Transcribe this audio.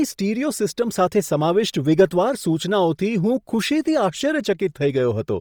Stereo system સાથે સમાવિષ્ટ વિગતવાર સૂચનાઓથી હું ખુશીથી આશ્ચર્યચકિત થઈ ગયો હતો.